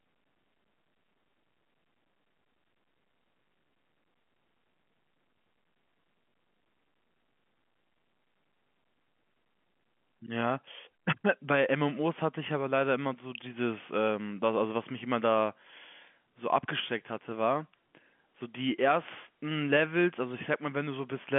Ja. Bei MMOs hatte ich aber leider immer so dieses, ähm, das, also was mich immer da so abgeschreckt hatte, war. So die ersten Levels, also ich sag mal, wenn du so bis